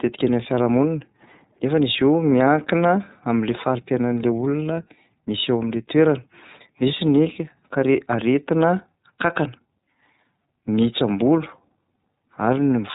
matetika eny amin'ny fiarahamonina, nefany izy io miankina amin'le fari-piainan'le olona misy eo amin'le toerana. Misy ny kare- aretina kankana, mihitsam-bolo ary ny